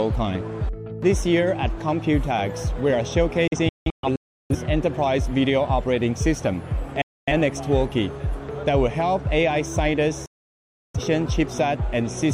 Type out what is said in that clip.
all kinds. This year at Computex, we are showcasing our latest enterprise video operating system and NX12 that will help AI scientists, acceleration, chipset, and